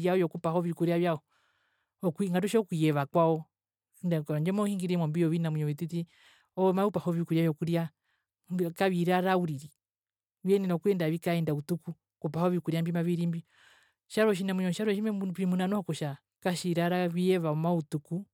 yokupaha ovikuria vyao ngatutje ookuyeva kwao handje mohingirire mombii yovinamwinyo vititi owo maupaha ovikuria vyokuria kavirara viyenena okuyenda avikaenda utuku okupaha ovikuria mbimaviri mbi, tjarwe otjinamwinyo tjarwe tjimbimemunu tjimbimuna noho kutjaa katjirara mautuku